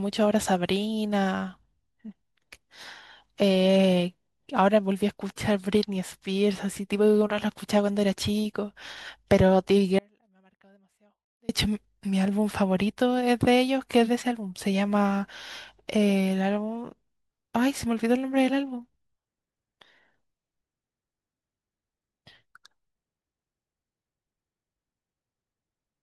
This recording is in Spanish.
mucho ahora Sabrina. Eh, ahora volví a escuchar Britney Spears, así tipo que uno la escuchaba cuando era chico, pero The Girl hecho, m- mi álbum favorito es de ellos, que es de ese álbum. Se llama eh, el álbum... Ay, se me olvidó el nombre del álbum.